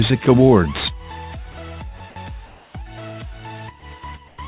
Music Awards.